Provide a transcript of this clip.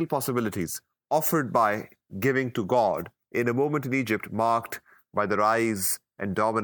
possibilities offered by giving to God in a moment in Egypt marked by the rise and dominance